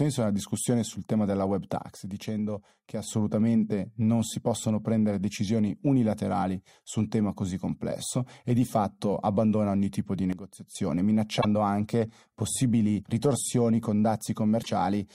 senso nella discussione sul tema della web tax, dicendo che assolutamente non si possono prendere decisioni unilaterali su un tema così complesso e di fatto abbandona ogni tipo di negoziazione, minacciando anche possibili ritorsioni con dazi commerciali